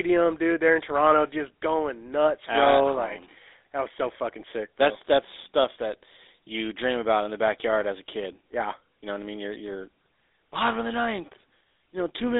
dude, there in Toronto, just going nuts, bro. At, um, like that was so fucking sick. Bro. That's that's stuff that you dream about in the backyard as a kid. Yeah, you know what I mean. You're you're bottom of the ninth. You know, two men